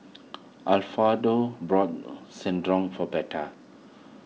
bought for Betha